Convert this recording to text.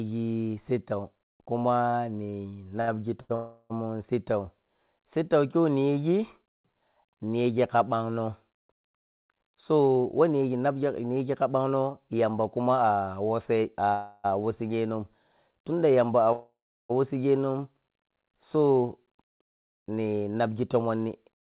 Niyigi sittau kuma ninabgi tomon sittau, sittuke whe niyigi niyigi ka banno so whe niyigi ka banno yamba kuma ah wasse ah wassiyeno tunda yamba awassigenon, so ni nabgi tomonni